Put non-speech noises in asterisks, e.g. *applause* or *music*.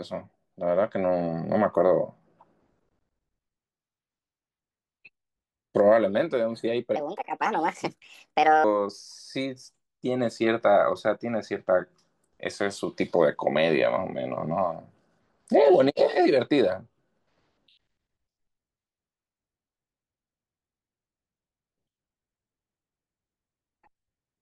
eso. La verdad que no, no me acuerdo. Probablemente, aún si hay pregunta, capaz nomás. *laughs* Pero sí tiene cierta, o sea, tiene cierta, ese es su tipo de comedia más o menos, ¿no? Es bonita, es divertida.